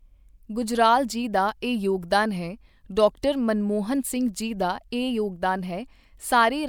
ਗੁਜਰਾਲ ਜੀ ਦਾ ਇਹ ਯੋਗਦਾਨ ਹੈ, ਡਾਕਟਰ ਮਨਮੋਹਨ ਸਿੰਘ ਜੀ ਦਾ ਇਹ ਯੋਗਦਾਨ ਹੈ, ਸਾਰੇ